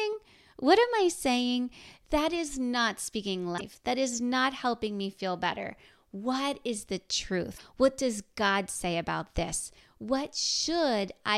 What am I saying? That is not speaking life. That is not helping me feel better. What is the truth? What does God say about this? What should I